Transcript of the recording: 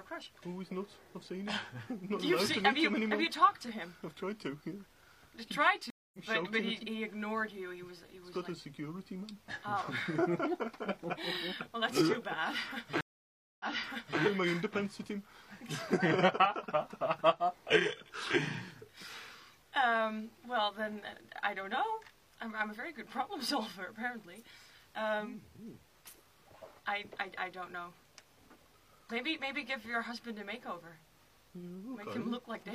crush. Oh, he's not. I've seen him. not You've seen, have, you, have you talked to him? I've tried to, yeah. Try tried to, but, but he, he, ignored you. He was he was. he got like, a security man. Oh. well, that's too bad. i my independence um, well, then I don't know. I'm I'm a very good problem solver apparently. Um, I, I I don't know. Maybe maybe give your husband a makeover. Yeah, okay. Make him look like